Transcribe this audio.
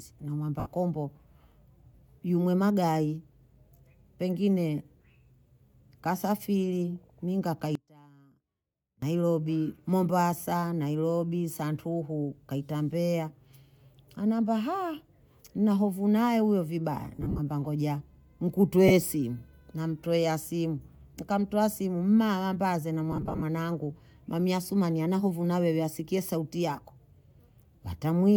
namwamba kombo yumwe magayi pengine kasafiri minga kaita Nairobi, Mombasa, Nairobi santuhu kaita Mbeya, anamba nahofu naye huyo vibaya, namwamba ngoja nkutwoe simu, namtwoea simu, nkamtwoea simu mma wambaze, namwamba mwanangu mami athumani anahovu na wewe asikie sauti yako, atamwiya